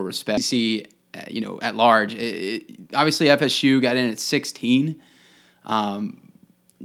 respect ACC uh, you know, at large. It, it, obviously, FSU got in at 16. Um,